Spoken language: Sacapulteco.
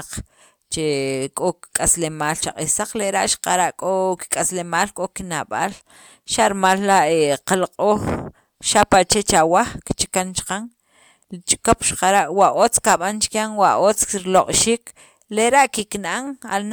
che k'o kik'aslemaal cha q'iij saq, lera' xaqara' k'o kik'aslemaal, k'o kina'b'aal xa' rimal la' he qaloq'oj xapa' chech awaj kichakan chaqan, li chikap xaqara' wa otz kab'an chikyan wa otz riloq'xiik, lera' kikna'an alnaq